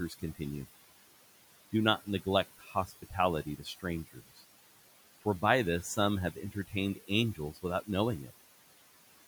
continue. Do not neglect hospitality to strangers, for by this some have entertained angels without knowing it.